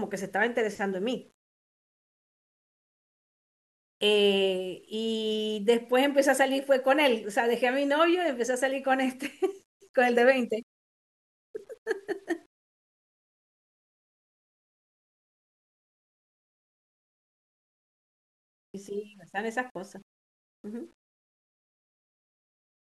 que se estaba interesando en mí. Eh, y después empecé a salir, fue con él, o sea, dejé a mi novio y empecé a salir con este, con el de veinte Y sí, pasan esas cosas. Ujú.